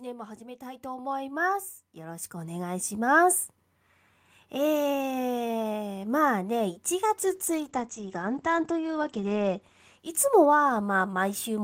年も始めたいと思います。よろしくお願いします。えー、まあね、1月1日元旦というわけで、いつもは、まあ、毎週